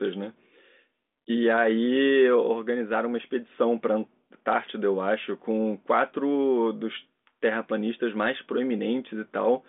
né? E aí organizaram uma expedição para Antártida, eu acho, com quatro dos terraplanistas mais proeminentes e tal,